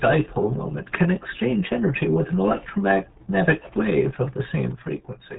dipole moment can exchange energy with an electromagnetic wave of same frequency.